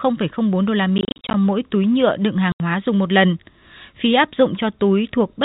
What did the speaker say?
0,04 đô la Mỹ cho mỗi túi nhựa đựng hàng hóa dùng một lần. Phí áp dụng cho túi thuộc